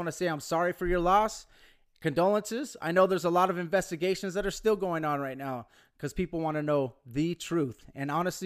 want to say I'm sorry for your loss. Condolences. I know there's a lot of investigations that are still going on right now because people want to know the truth. And honestly,